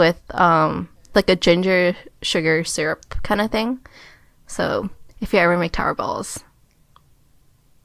with um, like a ginger sugar syrup kind of thing. So if you ever make taro balls,